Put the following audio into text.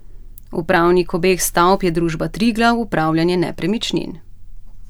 Upravnik obeh stavb je družba Triglav, Upravljanje nepremičnin.